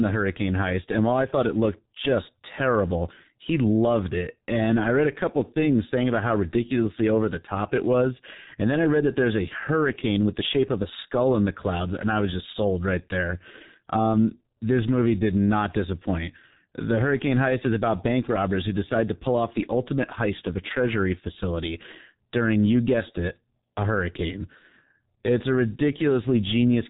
the hurricane heist, and while I thought it looked just terrible, he loved it. And I read a couple things saying about how ridiculously over the top it was. And then I read that there's a hurricane with the shape of a skull in the clouds, and I was just sold right there. Um, this movie did not disappoint. The Hurricane Heist is about bank robbers who decide to pull off the ultimate heist of a treasury facility during, you guessed it, a hurricane. It's a ridiculously genius